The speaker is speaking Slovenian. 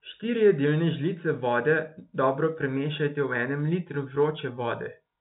Štiri jedilne žlice vode dobro premešajte v enem litru vroče vode.